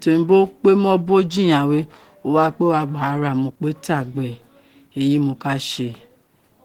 ti enu bo kpe ̄ no bo jiyan we, o wa kpe wa gba ra mo kpe ta gbēē eyl mo ka s̱ē